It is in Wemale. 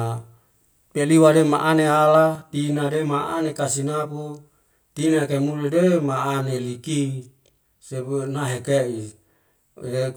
peliwali maane hala tinade maane kasinabu tinake mudede maane liki sepu nai heke'i ehekowai